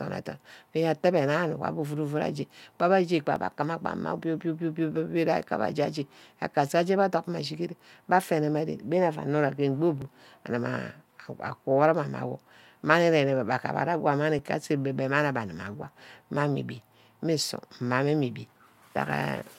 edornor-edornor îgaha atte abe ouuvude annuck eenh abe ouu uuru aje. abe jeˈme obîo obîo obîo kubor abe áje aj́e. aka ashide a bah dop mma agigere afennema ren aua nura ke mpeng bu a kuna mme awor. manni íre abe gumorna agua. manni. kebbe asay bebeh manni je abbe agua. mme bíbi mmusu mmame îbibi a be